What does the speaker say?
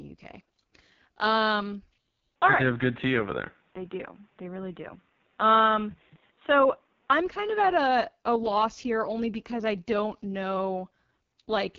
the UK. Um, all right. They have good tea over there. They do. They really do. Um, so, I'm kind of at a, a loss here only because I don't know like